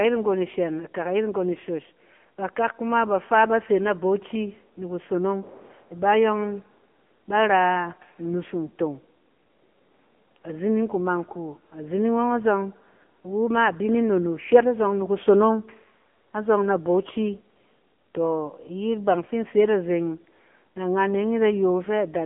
yet nggon ishɛn akak yet nggon ishosh bakak kuma bafaa base na bauchi ni kusonong iba yↄng bar a inusung ntong azining kiman ku, azining ↄng a zↄng iwu ma bi ni nnon wu hyɛt azↄng ni kusonong azↄng na bauchi. Tↄ iyit bang fin se yit azeng na anganneng yit ayↄ fɛ